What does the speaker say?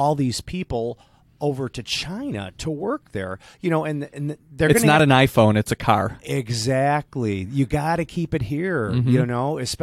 all these people over to China to work there. You know, and and they're it's not have, an iPhone; it's a car. Exactly. You got to keep it here. Mm-hmm. You know, especially